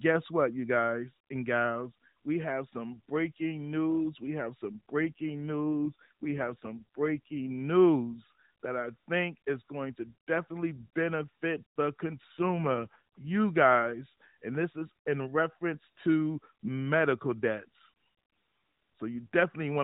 guess what, you guys and gals? We have some breaking news. We have some breaking news. We have some breaking news that I think is going to definitely benefit the consumer, you guys. And this is in reference to medical debts. So you definitely want